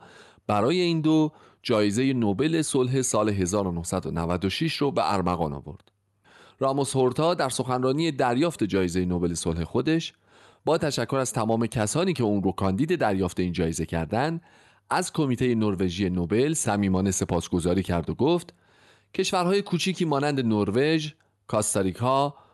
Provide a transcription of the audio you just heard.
برای این دو جایزه نوبل صلح سال 1996 رو به ارمغان آورد راموس هورتا در سخنرانی دریافت جایزه نوبل صلح خودش با تشکر از تمام کسانی که اون رو کاندید دریافت این جایزه کردن از کمیته نروژی نوبل صمیمانه سپاسگزاری کرد و گفت کشورهای کوچیکی مانند نروژ، کاستاریکا،